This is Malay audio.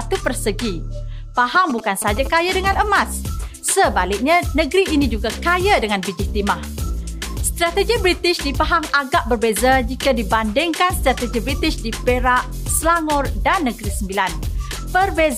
batu persegi. Pahang bukan saja kaya dengan emas. Sebaliknya, negeri ini juga kaya dengan biji timah. Strategi British di Pahang agak berbeza jika dibandingkan strategi British di Perak, Selangor dan Negeri Sembilan.